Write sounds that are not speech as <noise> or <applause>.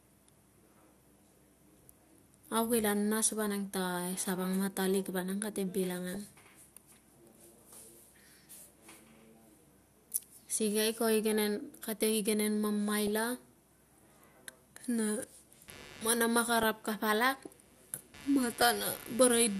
Au kila nas vanang ta e savangmatalik vanang kate bilangang. Sikei ko igenen, kate igenen mamaila na, man a makarap ka palak <noise> matana boro i de